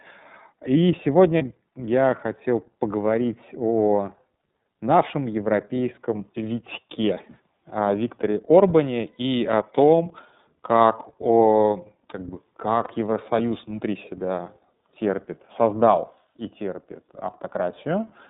И сегодня я хотел поговорить о нашем европейском витьке, о Викторе Орбане и о том, как, о, как, бы, как Евросоюз внутри себя терпит, создал и терпит автократию –